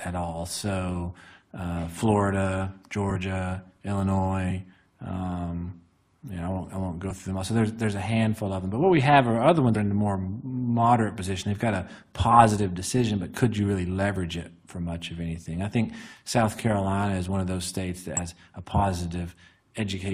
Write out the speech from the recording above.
at all. So, uh, Florida, Georgia, Illinois. Um, I won't, I won't go through them all. So there's, there's a handful of them. But what we have are other ones are in a more moderate position. They've got a positive decision, but could you really leverage it for much of anything? I think South Carolina is one of those states that has a positive education